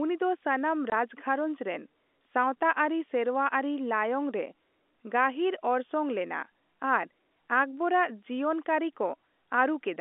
ᱩᱱᱤᱫᱚ ᱥᱟᱱᱟᱢ ᱨᱟᱡᱽᱜᱷᱟᱸᱨᱚᱡ ᱨᱮᱱ ᱥᱟᱣᱛᱟᱟᱹᱨᱤᱼᱥᱮᱨᱣᱟ ᱟᱹᱨᱤ ᱞᱟᱭᱚᱝ ᱨᱮ ᱜᱟᱹᱦᱤᱨ ᱚᱨᱥᱚᱝ ᱞᱮᱱᱟ ᱟᱨ ᱟᱠᱵᱚᱨ ᱨᱟᱜ ᱡᱤᱣᱚᱱ ᱠᱟᱹᱨᱤ ᱠᱚ ᱟᱹᱨᱩ ᱠᱮᱫᱟ᱾